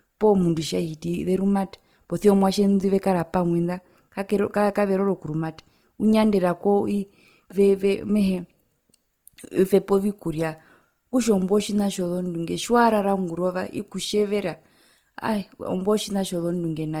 poo mundu tjahiti zerumata posia omwatje nguzekara pamwe nga kake roro kaveroro kurumata unyanderako ve ve mehee vevepa ovikuria okutja ombua otjina tjozondunge tjiwarara ngurova ikutjevera aaee ombua otjina tjozondunge